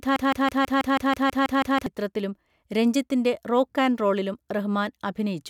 സംവിധായകൻ ചിത്രത്തിലും രഞ്ജിത്തിൻ്റെ റോക്ക് ആൻഡ് റോളിലും റഹ്മാൻ അഭിനയിച്ചു.